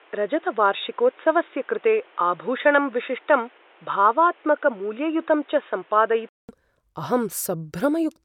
रजतवार्षिकोत्सवस्य कृते आभूषणं विशिष्टं भावात्मकमूल्ययुतं च संपादयितुं अहं सभ्रमयुक्तः